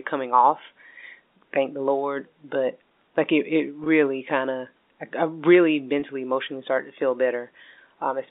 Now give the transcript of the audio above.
coming off. Thank the Lord. But like it, it really kind of I, I, really mentally emotionally started to feel better, um,